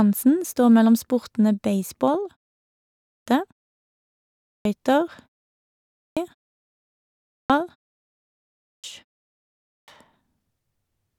Konkurransen står mellom sportene baseball , , rulleskøyter, , softball , squash